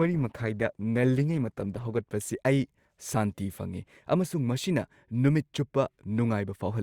꯴.꯳꯰ ꯗ ꯉꯜꯂꯤꯉꯩ ꯃꯇꯝꯗ ꯍꯧꯒꯠꯄꯁꯤ ꯑꯩ ꯁꯥꯟꯇꯤ ꯐꯪꯢ ꯑꯃꯁꯨꯡ ꯃꯁꯤꯅ ꯅꯨꯃꯤꯠ ꯆꯨꯞꯄ ꯅꯨꯡꯉꯥꯏꯕ ꯐꯥꯎꯍꯜꯂꯤ